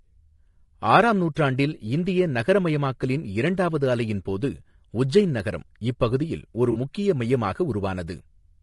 ஆறாம் நூற்றாண்டில் இந்திய நகரமயமாக்கலின் இரண்டாவது அலையின் போது உஜ்ஜைன் நகரம் இப்பகுதியில் ஒரு முக்கிய மையமாக உருவானது.